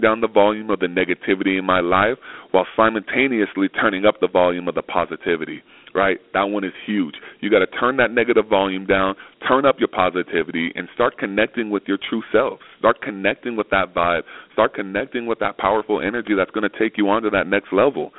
down the volume of the negativity in my life while simultaneously turning up the volume of the positivity, right? That one is huge. You got to turn that negative volume down, turn up your positivity, and start connecting with your true self. Start connecting with that vibe. Start connecting with that powerful energy that's going to take you on to that next level,